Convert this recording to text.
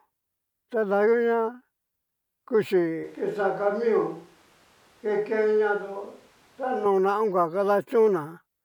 tada nguña kuxi kixa camion, kikenñatón ta konna onka kadachóna,